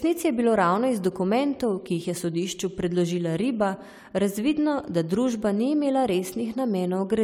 resnici je bilo ravno iz dokumentov, ki jih je sodišču predložila Riba, razvidno, da družba ni imela resnih namenov